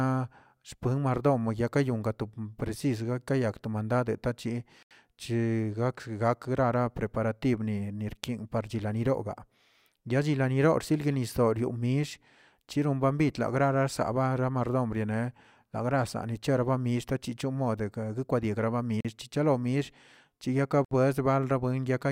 ya shpuen mardom yakaya kato presis yakayag mandade tachi che gakə gajeraraꞌ preparatibni nirkin parchinali rogaa yazi ninilorzi nisorio mniet chiron bambid lagrar rsabra la marodm viene agrasani rcherba yista chichon mod lekwadre yekwani mied chichalo mish chiya kwes ba ya buen